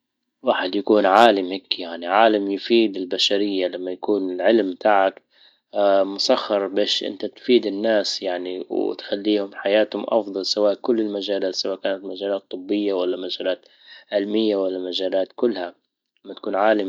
واحد يكون عالم هيكى يعني عالم يفيد البشرية لما يكون العلم تاعك مسخر باش انت تفيد الناس يعني وتخليهم حياتهم افضل سواء كل المجالات سواء كانت مجالات طبية ولا مجالات علمية ولا مجالات كلها. لما تكون عالم